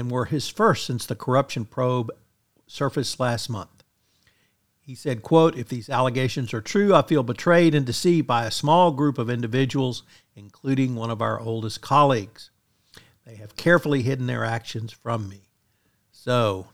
were his first since the corruption probe surfaced last month. He said, quote, if these allegations are true, I feel betrayed and deceived by a small group of individuals, including one of our oldest colleagues. They have carefully hidden their actions from me. So,